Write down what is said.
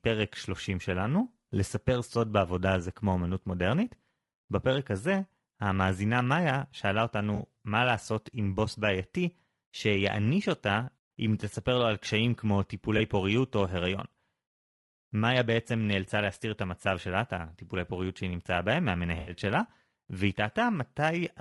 מפרק 30 שלנו, לספר סוד בעבודה זה כמו אמנות מודרנית. בפרק הזה, המאזינה מאיה שאלה אותנו מה לעשות עם בוס בעייתי שיעניש אותה אם תספר לו על קשיים כמו טיפולי פוריות או הריון. מאיה בעצם נאלצה להסתיר את המצב שלה, את הטיפולי פוריות שהיא נמצאה בהם, מהמנהלת שלה, והיא טעתה מתי